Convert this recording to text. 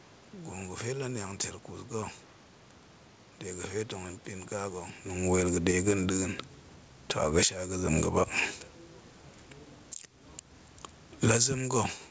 gurum ga̱fe laninang teer kus ga̱ de ga̱fe tong pen ka ga̱ nɗa̱a̱n weel ga̱ɗe ga̱ nɗa̱a̱n, toh a ga̱sha ga̱zem ga̱ba, lazem ga̱